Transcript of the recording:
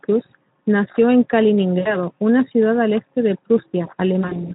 Marcuse nació en Kaliningrado, una ciudad al este de Prusia, Alemania.